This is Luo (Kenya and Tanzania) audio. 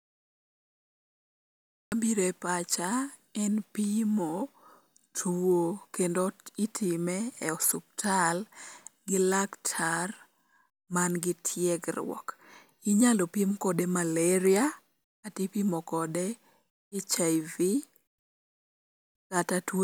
gimabiro e pacha en pimo tuwo kendo itime e osuptal gi laktar man gi tiegruok. Inyalo pim kode maleria kata ipimo kode HIV kata